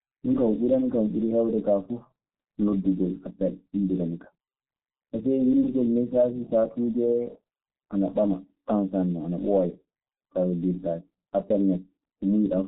Min kaa ko ɓurani kan ko ɓuri heewde kaa fuf noddgol appeel, ɗun ɓurani kan. Pasee, winndugol messase saatuuje ana ɓama tan sanne. Ana ɓooya tawee biltaaki. Appeel ne komuuy ɗaa